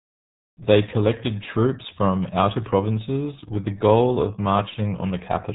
They collected troops from outer provinces with the goal of marching on the capital.